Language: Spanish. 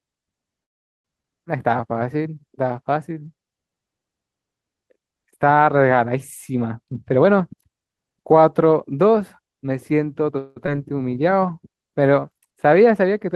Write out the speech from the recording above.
No estaba fácil, estaba fácil. Estaba regaladísima. Pero bueno, cuatro dos Me siento totalmente humillado. Pero sabía, sabía que tú